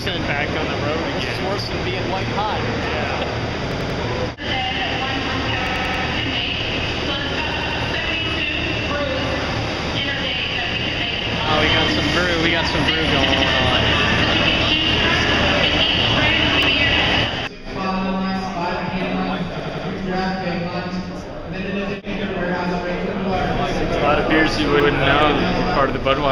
like than back on the road again. This is worse than being white hot. Yeah. Oh, we got some brew. We got some brew going on. a lot of beers you wouldn't know part of the Budweiser